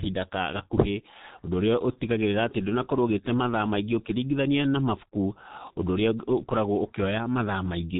kahinda ka gakuhĩ, ũndũ ũrĩa ũtigagĩrĩra ndũnakorwo ũgĩte mathaa maingĩ ũkĩringithania na mabuku, ũndũ ũrĩa ũkoragwo ũkĩoya mathaa maingĩ,